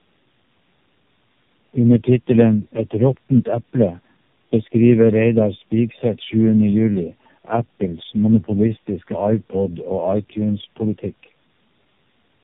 Under tittelen "Et råttent eple" beskriver Reidar Spigseth 7. juli Apples monopolistiske iPod- og iTunes-politikk.